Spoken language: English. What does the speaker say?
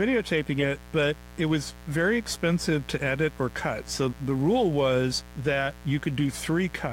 videotaping it, but it was very expensive to edit or cut. So the rule was that you could do three